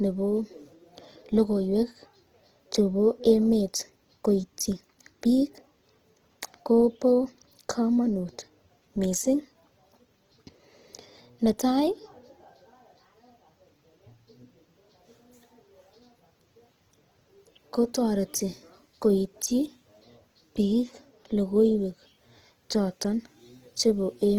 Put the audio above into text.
nebo logoywek chebo emet koityi bik ,ko bo kamanut mising, netai kotoreti koityi bik lokoywek choton chebo